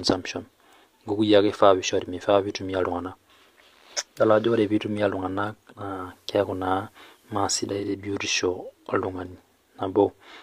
consumption nkukui eifaa peisho mifaa pitumia iltung'ana edolita Ajo ore pitumia iltung'ana naa keeku naa mee sidai tee biotisho oltung'ani nabo